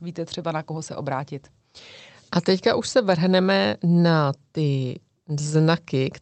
víte třeba na koho se obrátit. A teďka už se vrhneme na ty znaky,